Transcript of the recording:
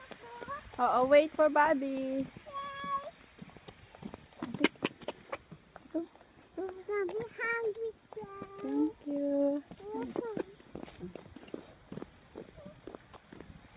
oh, wait for Bobby.